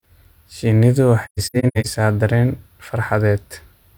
Shinnidu waxay siinaysaa dareen farxadeed.